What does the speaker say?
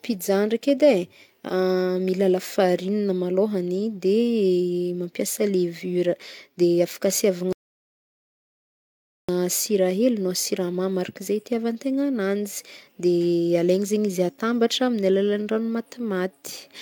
pizza ndraiky edy e, mila lafarina malôhany de mampiasa levure de afaka asiavagna sira hely de siramamy araka ze itiavagnantegna agnanjy de alaigny zegny izy atambatra amin'ny rano matimaty,